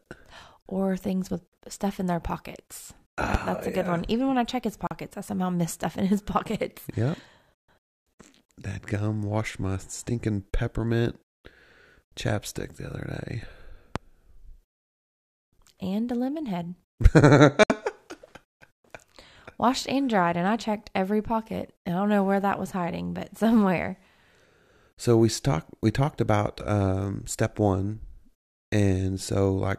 Or things with stuff in their pockets. Oh, That's a yeah. good one. Even when I check his pockets, I somehow miss stuff in his pockets. Yep. That gum washed my stinking peppermint chapstick the other day. And a lemon head. washed and dried, and I checked every pocket. I don't know where that was hiding, but somewhere. So we talked. We talked about um, step one, and so like